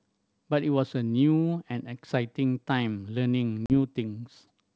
but it was a new and exciting time learning new things